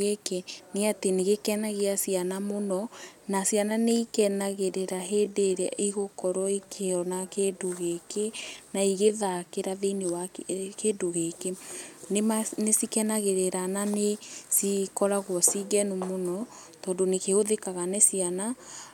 gĩkĩ nĩ atĩ nĩ gĩkenagia ciana mũno, na ciana nĩ ikenagĩrĩra hĩndĩ ĩrĩa igokorwo ikĩona kĩndũ gĩkĩ na igĩthakĩra thĩinie wa kĩndũ gĩkĩ, nĩ ma nĩ cikenagĩrĩra na nĩ cikoragwo ci koragwo ci ngenu mũno, tondũ nĩ kĩhũthĩkaga na ciana